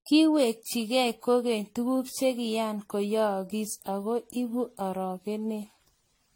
kiwekchigei kukeny tuguk che kiakuyaagis, aku ibu orokonet